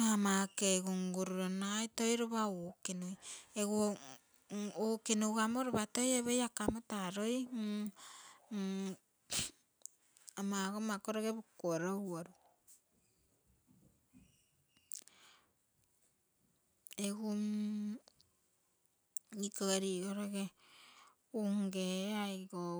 mamakeigu ngururo nagai toi lopa ukinui, egu ukinugu amo lopa toi opei, ako amo taa loi ama ogo ama koroge pukuo roguoru. Egu ikoge rigoroge unge ee aigou